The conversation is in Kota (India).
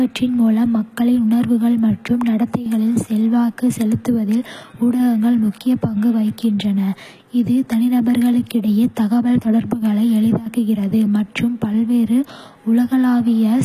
ஆகியவற்றின் மூலம் மக்களின் உணர்வுகள் மற்றும் நடத்தைகளில் செல்வாக்கு செலுத்துவதில் ஊடகங்கள் முக்கிய பங்கு வகிக்கின்றன. இது தனிநபர்களிடையே தகவல்தொடர்புகளை எளிதாக்குகிறது மற்றும் பல்வேறு உலகளாவிய,